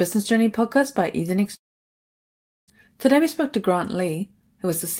business journey podcast by Eden Exchange. Today we spoke to Grant Lee, who is the